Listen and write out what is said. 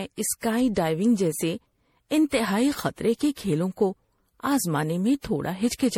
sky diving جیسے انتہائی خطرے کے کھیلوں کو آزمانے میں تھوڑا ہچکچاتا